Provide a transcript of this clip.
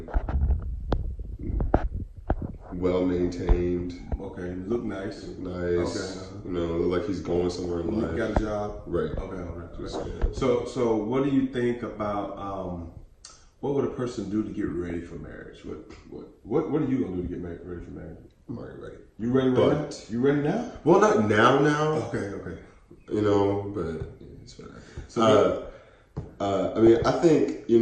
well maintained. Okay, look nice. Look nice. Okay. Uh-huh. You know, look like he's going somewhere in life. Got a job. Right. Okay. Right. So, so what do you think about? Um, what would a person do to get ready for marriage? What what what, what are you gonna do to get married, ready for marriage? I'm already ready. You ready right You ready now? Well, not now, now. Okay, okay. You know, but it's fine. So, uh, uh, I mean, I think you